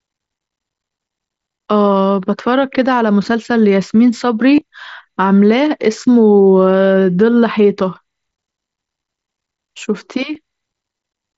أه بتفرج كده على مسلسل لياسمين صبري عاملاه اسمه آه، ظل حيطة شفتيه؟